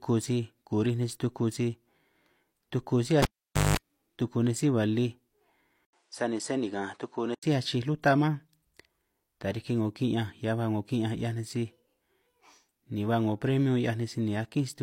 tuku sij kurij nej sij tuku nej sij, tuku sí tuku nej ba lij sani se niganj tuku nej sí achij luta mánj, ta riki 'ngo ki'ñanj hiaj ba 'ngo ki'ñanj 'hiaj nej ni ba 'ngo premion 'hiaj nej ni akín nej sij